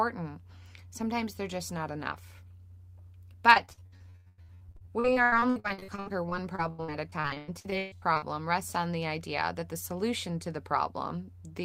important, sometimes they're just not enough. But we are only going to conquer one problem at a time, and today's problem rests on the idea that the solution to the problem,